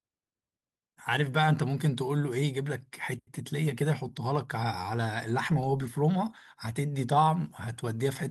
عارف بقى انت ممكن تقول له ايه يجيب لك حته ليا كده يحطها لك ع- على اللحمه وهو بيفرمها هتدي طعم هتوديها في